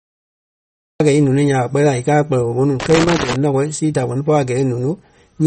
gɛ́ í nóno nya ɓa kpɛɛ la í káa a kpɛlɛɛ-woo ɓo nuu kɛlɛ ímaa dɛɛ núu da pɔ́ sii da kpɛni pɔ́ a gɛɛ e nono